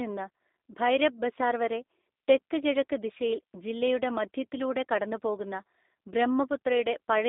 നിന്ന് ഭൈരബ് ബസാർ വരെ തെക്ക് കിഴക്ക് ദിശയിൽ ജില്ലയുടെ മധ്യത്തിലൂടെ കടന്നുപോകുന്ന ബ്രഹ്മപുത്രയുടെ പഴയ